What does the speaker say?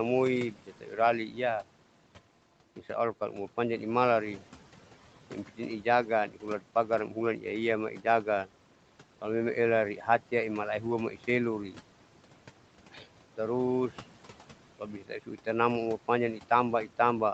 amoi bisatu irali iyah, insya allah kalo iumur panjang amalan yang penting ijaga hularipagar hulan lialia maijaga kalomemang elarihatia imalahua maiisaeluri tarus kalo bisa itasuru namur panjang nitamba nitamba.